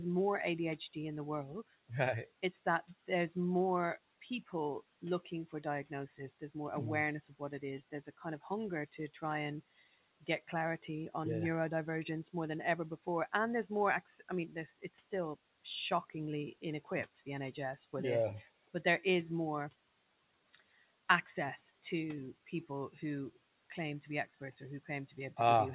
more ADHD in the world. Right. It's that there's more people looking for diagnosis. There's more mm-hmm. awareness of what it is. There's a kind of hunger to try and get clarity on yeah. neurodivergence more than ever before. And there's more. Ac- I mean, there's it's still shockingly inequipped the NHS for this, yeah. but there is more access to people who claim to be experts or who claim to be able to ah, give you ah,